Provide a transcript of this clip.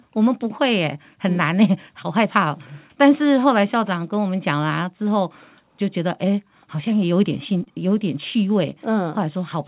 我们不会耶，很难呢，好害怕。但是后来校长跟我们讲了之后，就觉得哎，好像也有一点兴，有点趣味。嗯。后来说好